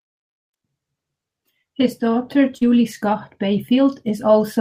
His daughter Julie Scott-Bayfield is also